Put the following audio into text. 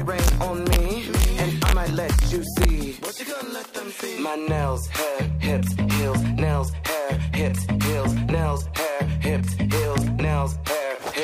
rain on me, and I might let you see. What you gonna let them see? My nails, hair, hips, heels, nails, hair, hips, heels, nails, hair, hips, heels, nails.